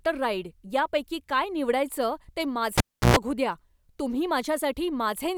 ride यापैकी काय निवडायचं ते माझं बघू द्या, तुम्ही माझ्यासाठी माझे